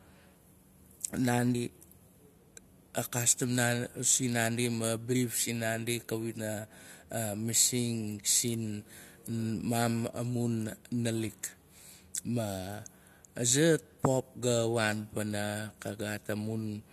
nandi. a kastamsin naandi ma bilip sin naandi kawit na masing siman amun nalik. Ma azat pop ga waan pana ka gaat amun